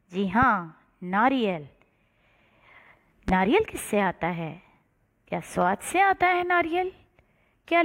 जी हाँ नारियल नारियल किससे आता है क्या स्वाद से आता है नारियल क्या